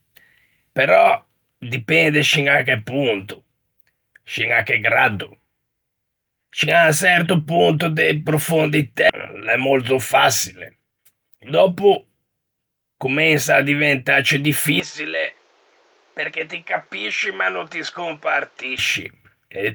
però dipende scin à che ponto, scin à che graddo: scin à un çerto ponto de profonditæ, l'é molto façile, dòppo comensa à diventâ ciù diffiçile, perché ti capisci ma no scompartisci, e